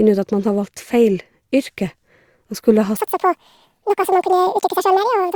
finne ut at man har valgt feil yrke og skulle ha satsa på noe som man kunne uttrykke seg sjøl mer i og